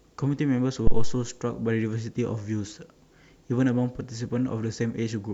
committee members were also struck by the diversity of views even among participants of the same age group